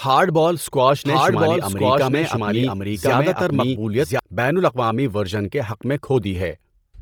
Hard ball squash نے شمالی امریکہ میں اپنی زیادہ تر مقبولیت بین الاقوامی ورژن کے حق میں کھو دی ہے۔